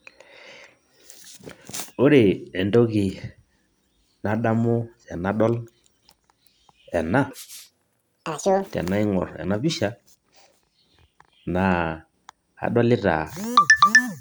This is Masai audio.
Ore entoki nadamu tenadol ena, arashu tenaing'or enapisha, naa adolita